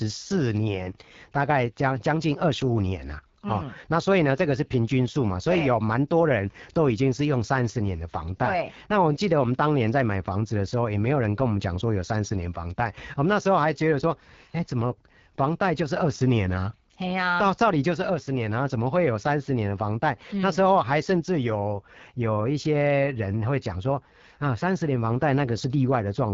四年，大概将将近二十五年了啊。那所以呢，这个是平均数嘛，所以有蛮多人都已经是用三十年的房贷。那我记得我们当年在买房子的时候，也没有人跟我们讲说有三十年房贷，我们那时候还觉得说，哎，怎么房贷就是二十年啊？哎呀，到照理就是二十年啊，怎么会有三十年的房贷？那时候还甚至有有一些人会讲说啊，三十年房贷那个是例外的状